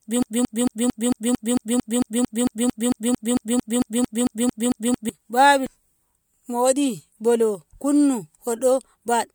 babilo, moɗi, bollo, kunnum, hoɗɗo, bad,